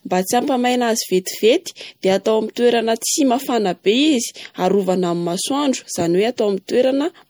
Mba tsy hampamaina azy vetivety, de atao amin'ny toerana tsy mafana be izy, arovana amin'ny masoandro izany hoe atao amin'ny toerana